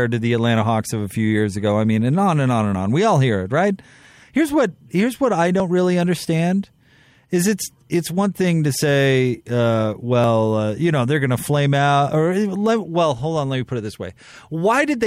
to the Atlanta Hawks of a few years ago. I mean, and on and on and on. We all hear it, right? Here's what here's what I don't really understand is it's it's one thing to say, uh, well, uh, you know, they're going to flame out, or eh, well, hold on, let me put it this way: Why did they